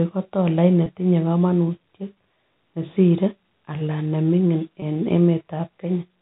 ko tolait netinye kamanutiek nesiire ala ne ming'in eng' emetap kenya